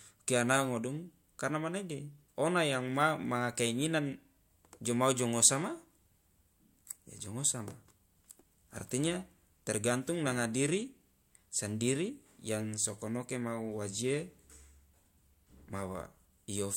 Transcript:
okia na ngodumu karna manege ona yang manga keinginan jomau jo ngosama ya jongosama artinya tergantung nanga diri sandiri yang sokonoke mau wa je iofi